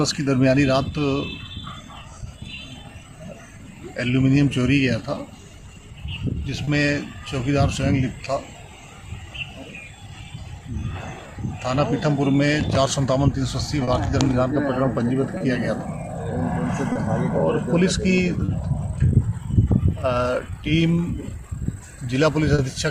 दस की दरमियानी रात एल्यूमिनियम चोरी गया था जिसमें चौकीदार स्वयं लिप्त था थाना पीथमपुर में चार सौ संतावन तीन सौ अस्सी भारतीय जनसंघ का प्रकरण पंजीबद्ध किया गया था और पुलिस की टीम जिला पुलिस अधीक्षक